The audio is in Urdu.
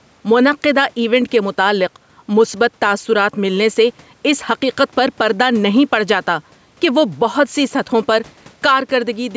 منعقدہ ایونٹ کے متعلق مثبت تاثرات ملنے سے اس حقیقت پر پردہ نہیں پڑ جاتا کہ وہ بہت سی سطحوں پر کارکردگی